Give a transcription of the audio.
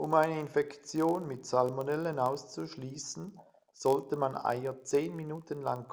Um eine Infektion mit Salmonellen auszuschließen, sollte man Eier zehn Minuten lang